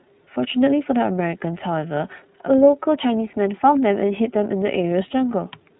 fortunately for the Americans however a local Chinese man found them and hid them in the area's jungle